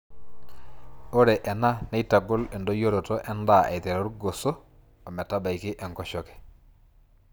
Ore ena neitagol endoyioroto endaa aiteru goso ometabaiki enkoshoke.